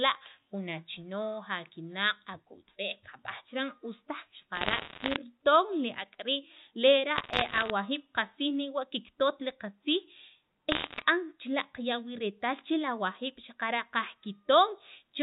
jun achinooj, akinaq' akotz'e'j kab'aj chiran ustaj xaqara' kirton li ak' rii' lera' y awajiib' qatziij niwa' kiktot qatziij ek'an chila qaya' wii' retaal che la awajiib' xaqara' qajkiton